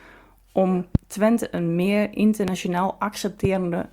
om Twente een meer internationaal accepterende